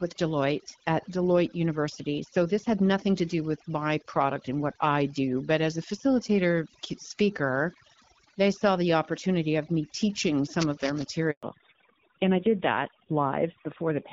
with Deloitte at Deloitte University. So this had nothing to do with my product and what I do, but as a facilitator speaker, they saw the opportunity of me teaching some of their material. And I did that live before the